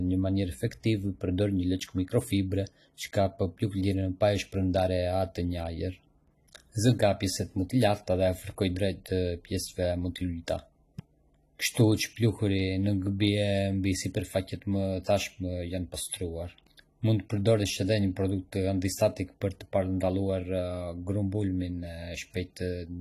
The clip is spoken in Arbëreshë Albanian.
në mënyrë efektive, përdor një leckë mikrofibre që kap pluhurin pa e shpërndarë atë në ajër. Zë nga pjesët më të larta dhe firkoj drejt pjesëve më të ulëta, kështu që pluhuri nuk bie mbi sipërfaqet që tashmë janë pastruar. Mund të përdorësh edhe një produkt antistatik për të parandaluar grumbullimin e shpejtë